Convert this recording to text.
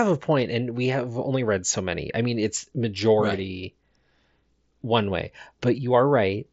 have a point, and we have only read so many. I mean, it's majority right. one way, but you are right,